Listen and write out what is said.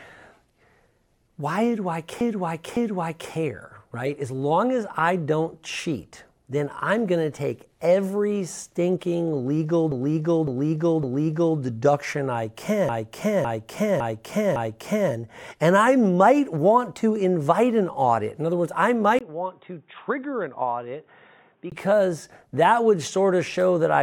why do I care? Right? As long as I don't cheat, then I'm going to take every stinking legal deduction I can, and I might want to invite an audit. In other words, I might want to trigger an audit because that would sort of show that I